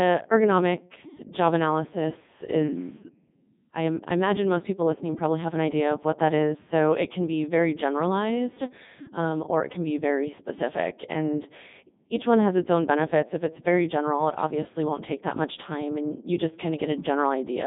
the ergonomic job analysis is. Mm-hmm I, am, I, imagine most people listening probably have an idea of what that is. So it can be very generalized um, or it can be very specific. And each one has its own benefits. If it's very general, it obviously won't take that much time, and you just kind of get a general idea